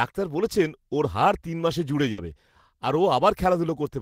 doctor বলেছেন ওর হাড় তিন মাসে জুড়ে যাবে আর ও আবার খেলাধুলো করতে